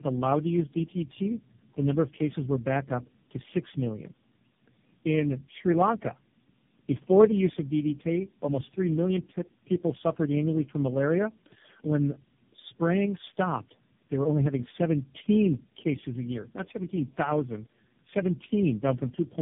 allowed to use DTT, the number of cases were back up to 6 million. In Sri Lanka, before the use of DDT, almost 3 million people suffered annually from malaria. When spraying stopped, they were only having 17 cases a year, not 17,000, 17, down from 2.8